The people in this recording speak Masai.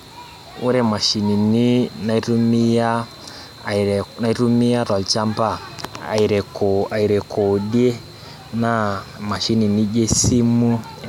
Ore mashinini naitumia aire, naitumia tolchamba ai recodie naa mashini nijo